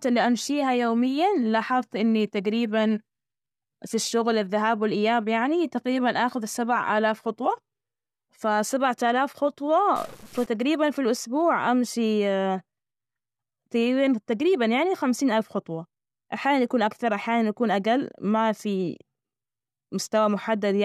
اللي أمشيها يوميا لاحظت إني تجريبا في الشغل، الذهاب والإياب، يعني تقريبا أخذ ال سبعة آلاف خطوة، ف سبعة آلاف خطوة، فتجريبا في الأسبوع أمشي. تقريبا يعني خمسين ألف خطوة، أحيانا يكون أكثر، أحيانا يكون أقل ما في مستوى محدد،